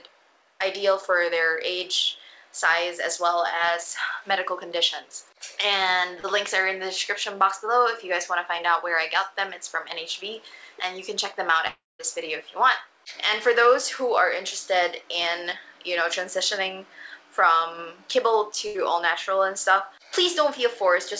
ideal for their age, size as well as medical conditions. And the links are in the description box below if you guys want to find out where I got them. It's from NHV and you can check them out this video if you want. And for those who are interested in, you know, transitioning from kibble to all natural and stuff, please don't feel forced just